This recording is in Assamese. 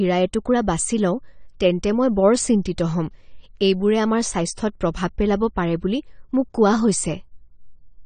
হীৰা এটুকুৰা বাছি লওঁ তেন্তে মই বৰ চিন্তিত হ'ম। এইবোৰে আমাৰ স্বাস্থ্যত প্ৰভাৱ পেলাব পাৰে বুলি মোক কোৱা হৈছে।